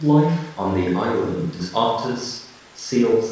Wildlife on the island otters, seals